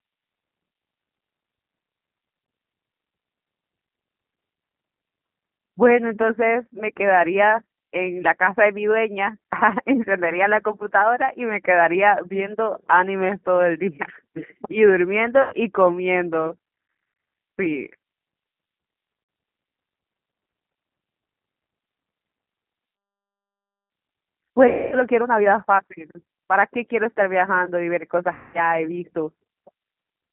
bueno, entonces me quedaría en la casa de mi dueña, ajá, encendería la computadora y me quedaría viendo animes todo el día y durmiendo y comiendo. Sí, pues quiero una vida fácil. ¿Para qué quiero estar viajando y ver cosas he visto